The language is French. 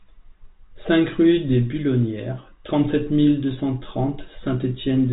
cinq rue des Bulonnières, trente-sept mille deux cent trente Saint-Étienne-de-Chigny